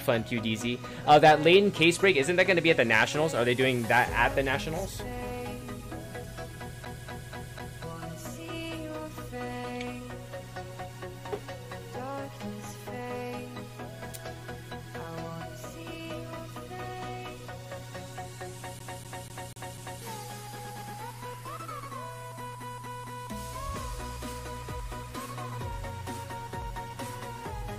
refund, QDZ? Uh, that Layton case break, isn't that going to be at the Nationals? Are they doing that at the Nationals?